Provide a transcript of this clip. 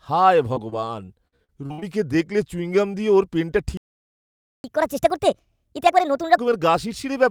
হায় ভগবান, রবিকে দেখলে চুইংগাম দিয়ে ওর পেনটা ঠিক করার চেষ্টা করতে? এ তো একেবারে নতুন রকমের গা শিরশিরে